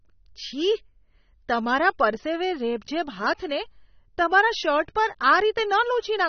છી. તમારા પરસેવે રેબઝેબ હાથને તમારા શર્ટ પર આ રીતે ન લૂછી